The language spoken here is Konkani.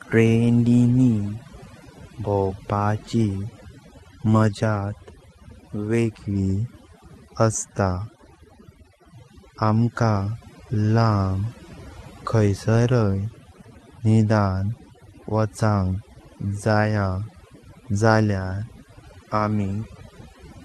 तीनिनी भोंवपाची मज्यात बेगली असता । आमका लाम खाइसराई निदान वाचन जया जायल्यार आमी